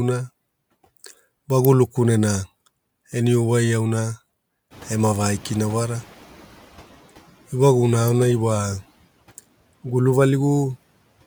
niuna wa kulu kunena eniu wai auna ema va aikina wara. Awagumona aonai wa gulu valigu